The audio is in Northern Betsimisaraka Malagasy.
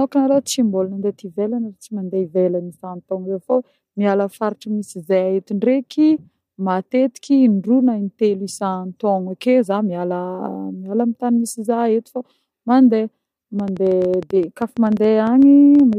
manôkagna alôa tsy mbola nandeha ty ivelany ary tsy mandeha ivelany zagny isan-taogno fô miala faritry misy zehe eto ndreky matetiky in-droa na in-telo isan-taogno ake zah miala miala amin'ny tany misy zah eto fo mandeha mandeha de koa fa mandeha agny